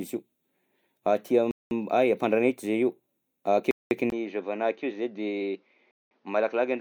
izy io. Aty am- ay! Ampandrana eto zahay io, akaikin'ny jovena akeo zahay de malakilaky andreo fa mety